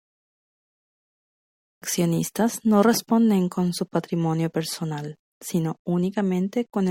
accionistas no responden con su patrimonio personal, sino únicamente con